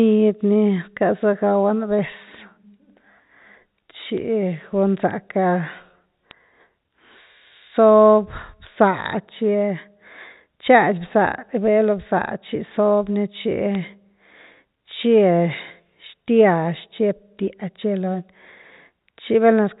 comid ni rcaza gawa nú vez, tchi gu zacka zob bza tchi chady bza, gibe lo bzá tchi zob ni chi chie xtiax, che btiá tche lo ni tchi velna